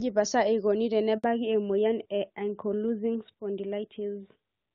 pasa eikoni tenebaki emoyian e ankylosing spondylitis?